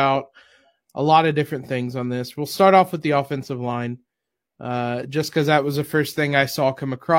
about a lot of different things on this. We'll start off with the offensive line, uh, just because that was the first thing I saw come across